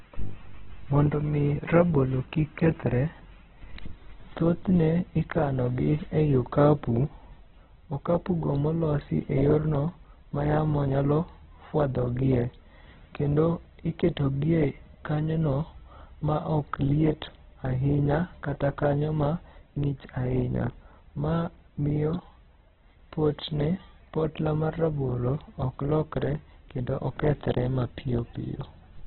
Mondo mi rabolo kik kethre, thothne ikano gi ei okapu, okapu go molos e yorno ma yamo nyalo fwadho gie. Kendo iketo gi e kanyono ma ok liet ahinya kata kanyo mang'ich ahinya. Ma miye potne potla mar rabolo ok lokre kendo okethre mapiyo piyo.